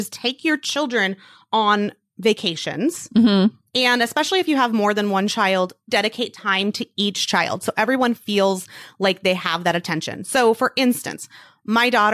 is take your children on vacations. Mm-hmm. And especially if you have more than one child, dedicate time to each child so everyone feels like they have that attention. So, for instance, my